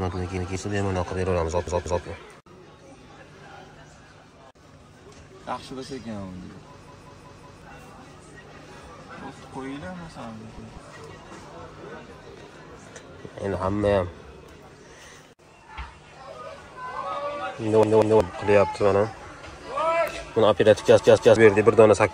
xizmatlar kerak bo'lsa bemalol qilib beraveramiz olib kelaverasizlar yaxshi bo'lsa ekan qo'yinglar masalan endi hamma ham novostlarni qilyapti mana buni operativkasi qo'shib berdik bir dona